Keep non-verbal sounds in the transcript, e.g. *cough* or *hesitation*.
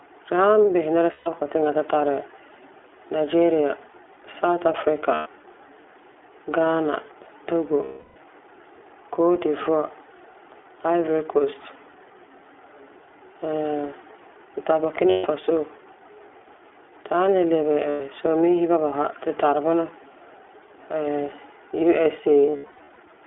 Tu san bisɛ nɛresabelega tiŋa tu tari Nigeria, South Africa, Ghana, Togo, Côte d'Ivoire, Ivory Coast *hesitation* Tu tari Burkina Fasa. Tu san le lebe solemiisi bɔba sa tu tari bunɔ *hesitation* USA,